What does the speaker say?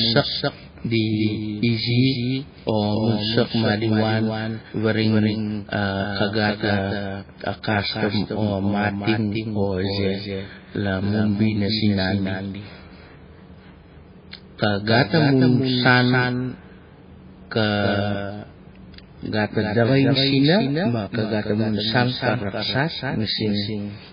amun sak di izi o amun sak maadi naan faraxain, ka gaat a kastam a maating o ze. la mun bina zin naandi. Ka gaat amun saan, ka gaat a daxaing sina ma ka gaat amun saan ka vak saat, masing